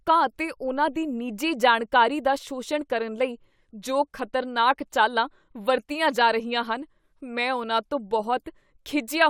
ਅਤੇ ਉਨ੍ਹਾਂ ਦੀ ਨਿੱਜੀ ਜਾਣਕਾਰੀ ਦਾ ਸ਼ੋਸ਼ਣ ਕਰਨ ਲਈ ਜੋ ਖਤਰਨਾਕ ਚਾਲਾਂ ਵਰਤੀਆਂ ਜਾ ਰਹੀਆਂ ਹਨ, ਮੈਂ ਉਹਨਾਂ ਤੋਂ ਬਹੁਤ ਖਿਝਿਆ